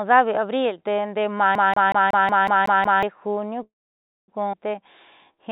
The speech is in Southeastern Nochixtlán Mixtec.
davi abril tee ndee mayo ndee junio kun tee jiaani